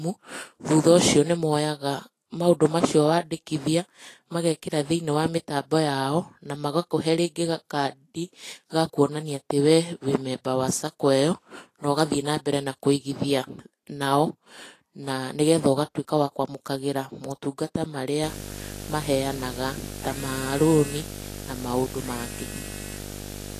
Thutha ũcio nĩ moyaga maũndũ macio wandĩkithia, magekĩra thĩinĩ wa mũtambo yao, na magakũre rĩngĩ gakandi gakuonania atĩ wĩ-memba wa sacco ĩyo na ũgathiĩ nambere na kũigĩthia nao. Na nĩgetha ũgatũĩka wa kũamũkagĩra motungata maria maheyanaga ta ma-rũni na maũndũ mangĩ.